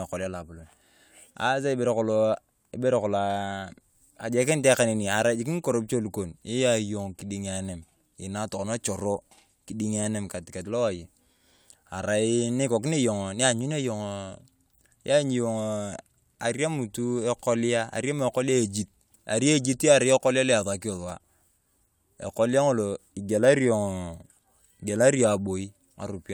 ekolia loapolon. Asaa ibere kolong aah kajokinit ayong kaneni arai jik ng’ikorobicho lukon iyaa yong kidding anam, inaa tokona choroo, kidding anam katikatii lowae yee. Arai ni ikokinia yong ni iyanyunia yong ariam tu ekolea, ariam ekolea ejit, arai ejit ekolea lo esakio sua. Ekolea ng’olo egielari yong aboi ng’aropiyae